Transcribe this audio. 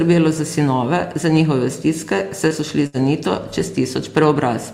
skrbelo za sinove, za njihove stiske, saj so šli z Anito čez tisoč preobrazb.